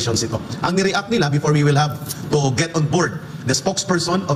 ito. Ang ni-react nila before we will have to get on board the spokesperson of